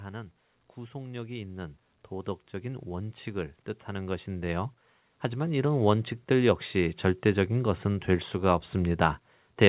하는 구속력이 있는 도덕적인 원칙을 뜻하는 것인데요. 하지만 이런 원칙들 역시 절대적인 것은 될 수가 없습니다.